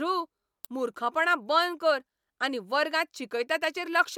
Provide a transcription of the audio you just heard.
ध्रुव, मुर्खपणां बंद कर आनी वर्गांत शिकयता ताचेर लक्ष